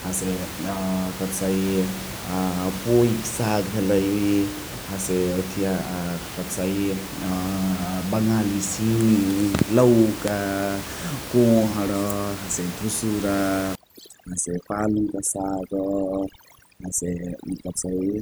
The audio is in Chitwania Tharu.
हसे अ कथसाइ अ पोइक साग भेलइ । हसे ओथिया अ कथसाइ अ बङालि सिमी लौका, कोहण, हसे धुसुरा, हसे पालुङक साग । हसे कथसाइ